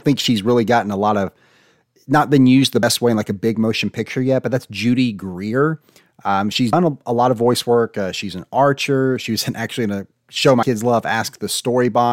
think she's really gotten a lot of not been used the best way in like a big motion picture yet, but that's Judy Greer. Um, she's done a, a, lot of voice work. Uh, she's an archer. She was in, actually in a show my kids love, Ask the Storybots,